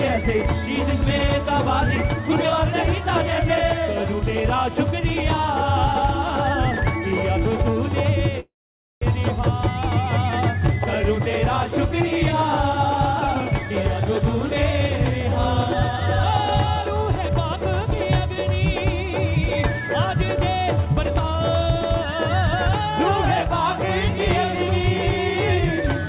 ऐसे जीव में तबाही कुछ और नहीं था जैसे करूँ तेरा शुक्रिया किया तो तूने करूँ तेरा शुक्रिया किया तो तूने